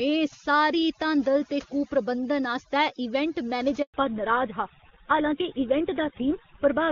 में सारी धांदल ते कुप्रबंधन आस्तै इवेंट मैनेजर पर नराज हा, हालां के इवेंट दा थीम